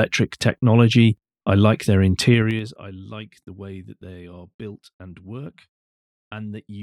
electric technology. I like their interiors. I like the way that they are built and work, and that